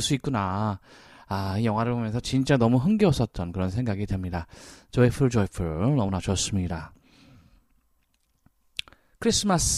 수 있구나. 아, 이 영화를 보면서 진짜 너무 흥겨웠었던 그런 생각이 듭니다. 조이풀 조이풀 너무나 좋습니다. 크리스마스.